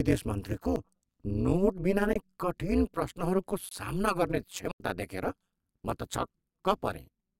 विदेश मन्त्रीले नोटबिना नै कठिन प्रश्नहरूको सामना गर्ने क्षमता देखेर म त छक्क परेँ।